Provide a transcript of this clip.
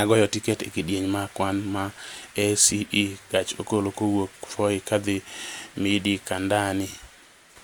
agoyo tiket e kidieny ma kwan ma a.c e gach okolo kowuok Voi ka dhi Midikandani